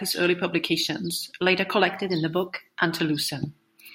his early publications, later collected in the book "Ante Lucem".